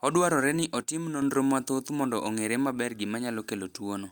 Odwarore ni otim nonro mathoth mondo ong’ere maber gima nyalo kelo tuwono.